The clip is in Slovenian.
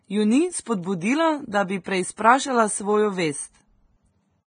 Ju ni spodbudila, da bi preizprašala svojo vest?